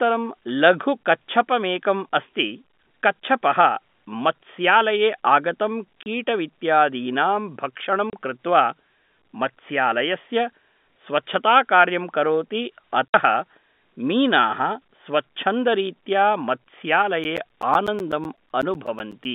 लघु कच्छपमेकम् अस्ति कच्छपः मत्स्यालये आगतं कीटमित्यादीनां भक्षणं कृत्वा मत्स्यालयस्य स्वच्छताकार्यं करोति अतः मीनाः स्वच्छन्दरीत्या मत्स्यालये आनन्दम् अनुभवन्ति